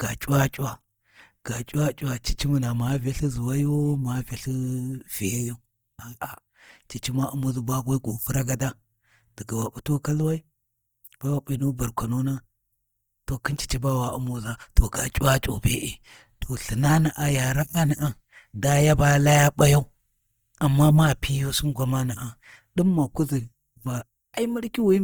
gaC’uwa C’uwa, Ga C’uwa C’uwa cici muna ma Vya lthi ʒuwayu ma vya lthi fiyayu a’a cici ma U’muʒi be we gu furagada, daga wa P’u tu kalwai bawu P’i nu barkwanuna to khin cici ba wa u'muza to ga C’uwa C’u be’e to lthinana’a ya ra'ana'a da ya baya Laya ɓayau, amma, ma pinyusin gwamanaa ɗi ma kuʒi ai murkiwini